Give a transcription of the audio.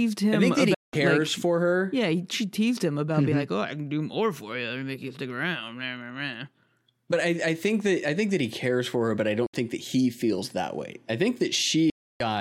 him. I think that about, he cares like, for her. Yeah, he, she teased him about mm-hmm. being like, "Oh, I can do more for you and make you stick around." But I, I think that I think that he cares for her, but I don't think that he feels that way. I think that she's got